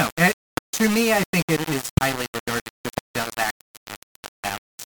know. It, to me, I think it is highly regarded because it does actually manage that balancing